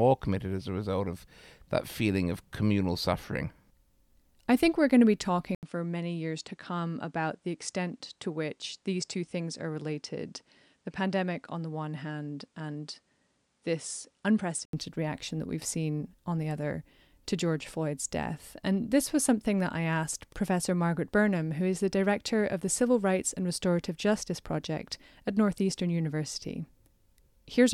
more committed as a result of that feeling of communal suffering. I think we're going to be talking for many years to come about the extent to which these two things are related the pandemic on the one hand, and this unprecedented reaction that we've seen on the other to George Floyd's death. And this was something that I asked Professor Margaret Burnham, who is the director of the Civil Rights and Restorative Justice Project at Northeastern University. Here's